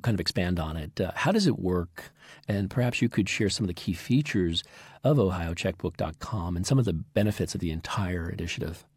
kind of expand on it. Uh, how does it work? And perhaps you could share some of the key features of OhioCheckbook.com and some of the benefits of the entire initiative.